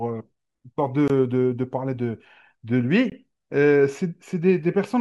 euh, histoire de, de- de parler de, de lui, euh, c'est c'est des, des personnes